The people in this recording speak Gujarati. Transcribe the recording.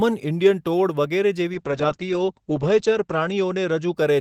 કોમન ઇન્ડિયન ટોડ વગેરે જેવી પ્રજાતિઓ ઉભયચર પ્રાણીઓને રજૂ કરે